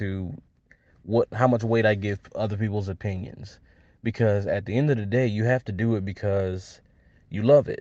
to what how much weight I give other people's opinions because at the end of the day you have to do it because you love it